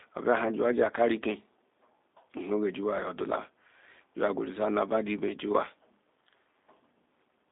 ogbianha calaamka oke juwa yardala juhas qwera ziara beda ibe tawa